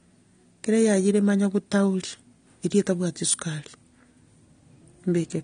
Ekero yaiyiire manye gotauria, eria etabwati esukari mbeke